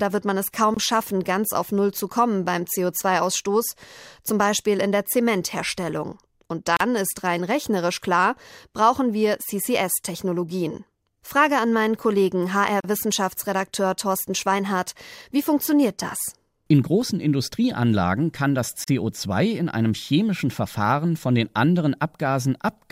da wird man es kaum schaffen, ganz auf Null zu kommen beim CO2-Ausstoß, zum Beispiel in der Zementherstellung. Und dann ist rein rechnerisch klar, brauchen wir CCS-Technologien. Frage an meinen Kollegen HR-Wissenschaftsredakteur Thorsten Schweinhardt, wie funktioniert das? In großen Industrieanlagen kann das CO2 in einem chemischen Verfahren von den anderen Abgasen